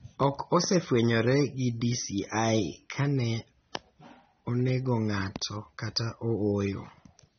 Ok osefwenyore gi DCI ka ne onego ng�ato kata ooyo.